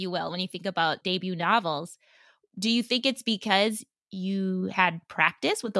you will, when you think about debut novels. Do you think it's because you had practice with